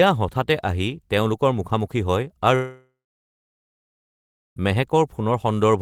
হঠাতে আহি তেওঁলোকৰ মুখামুখি হয় আৰু মেহেকৰ ফোনৰ সন্দৰ্ভত